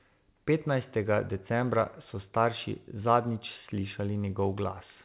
Petnajstega decembra so starši zadnjič slišali njegov glas.